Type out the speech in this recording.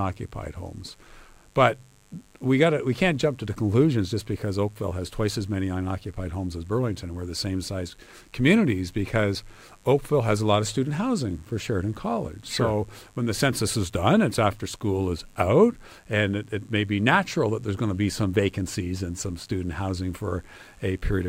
unoccupied homes. But we got we can't jump to the conclusions just because Oakville has twice as many unoccupied homes as Burlington, and we're the same size communities because Oakville has a lot of student housing for Sheridan College. Sure. So when the census is done, it's after school is out, and it, it may be natural that there's going to be some vacancies and some student housing for a period